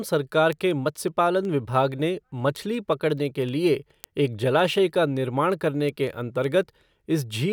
सरकार के मत्स्यपालन विभाग ने मछली पकड़ने के लिए एक जलाशय का निर्माण करने के अंतर्गत इस झील